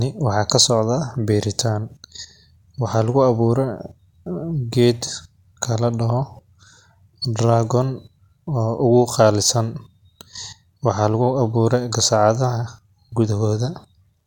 waxaa kasocdaa beeritaan ,waxaa lagu awuure geedka la dhaho dragon oo ugu qaalisan ,waxaa lagu awuure gasacadaha gudahooda.